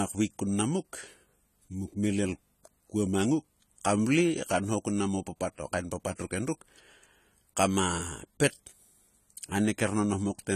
ngak vaiek kun mnam muk. muk kmelel kuo mang nguk kam vle he ka nho kun mnam o papat. A kain papat ruk endruk kama-pet ane kermonho mok to